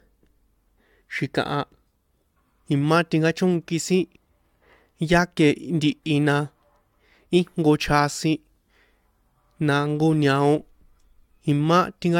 xi̱kaha imá tinkáchónki sin ya ke ntihi na íjnko chjasin na jnko ñao imá